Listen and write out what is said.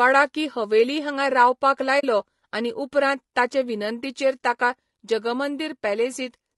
की हवेली हांगा रावपाक लायलो आनी उपरांत ताचे विनंतीचेर ताका जगमंदिर पॅलेसींत